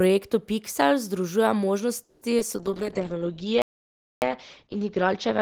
projektu Piksel združuje možnosti sodobne tehnologije in igralčevega telesa.